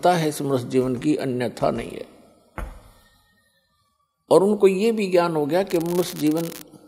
है इस मनुष्य जीवन की अन्यथा नहीं है और उनको ये भी ज्ञान हो गया कि मनुष्य जीवन